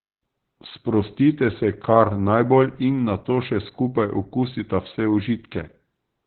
Sprostite se kar najbolj in nato še skupaj okusita vse užitke.